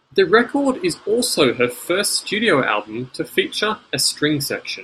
The record is also her first studio album to feature a string section.